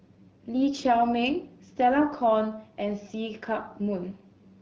Lee Chiaw Meng Stella Kon and See Chak Mun